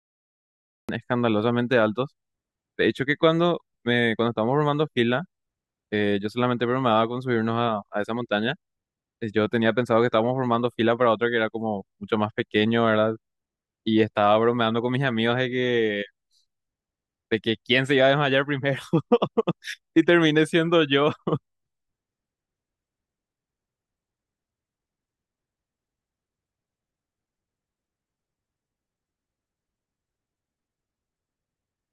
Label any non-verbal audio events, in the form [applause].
pero escandalosamente altos. De hecho que cuando, me, cuando estábamos formando fila, eh, yo solamente bromaba con subirnos a a esa montaña eh, yo tenía pensado que estábamos formando fila para otro que era como mucho más pequeño, ¿verdad? Y estaba bromeando con mis amigos de que, de que quién se iba a desmayar primero. [laughs] Y terminé siendo yo.